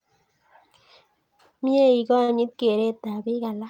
Mye ikonyit keret ap piik alak